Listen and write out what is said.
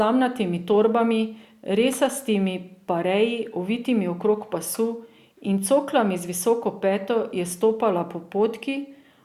slamnatimi torbami, resastimi parei, ovitimi okrog pasu, in coklami z visoko peto je stopala po potki,